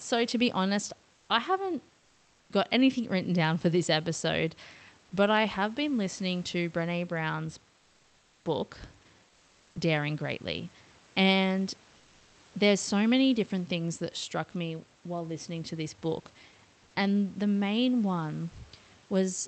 So, to be honest, I haven't got anything written down for this episode, but I have been listening to Brene Brown's book, Daring Greatly. And there's so many different things that struck me while listening to this book. And the main one was